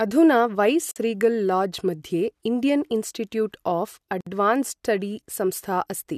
अधुना viceregal lodge मध्ये Indian institute of advanced study संस्था अस्ति।